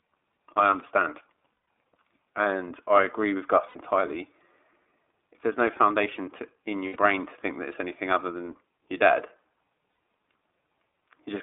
I understand. And I agree with Gus entirely. If there's no foundation to, in your brain to think that it's anything other than your dad, you're just